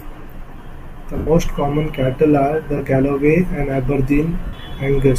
The most common cattle are the Galloway and Aberdeen Angus.